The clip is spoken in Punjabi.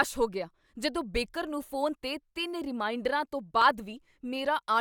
ਹੋ ਗਿਆ ਜਦੋਂ ਬੇਕਰ ਨੂੰ ਫ਼ੋਨ 'ਤੇ ਤਿੰਨ ਰੀਮਾਈਂਡਰਾਂ ਤੋਂ ਬਾਅਦ ਵੀ ਮੇਰਾ